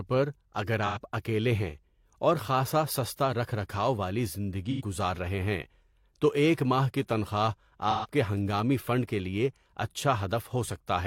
پر، اگر آپ اکیلے ہیں اور خاصا سستا رکھ رکھاؤ والی زندگی گزار رہے ہیں تو ایک ماہ کی تنخواہ کے ہنگامی فنڈ کے لیے اچھا ہدف ہو سکتا